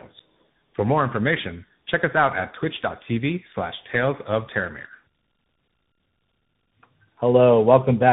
For more information, check us out at twitch.tv slash Tales of Terramir. Hello, welcome